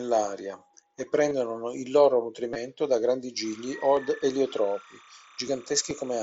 nell'aria, e prendono il loro nutrimento da grandi gigli od eliotropi, giganteschi come